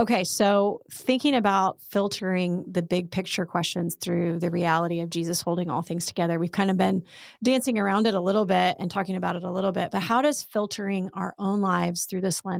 okay, so thinking about filtering the big picture questions through the reality of Jesus holding all things together, we've kind of been dancing around it a little bit and talking about it a little bit, but how does filtering our own lives through this lens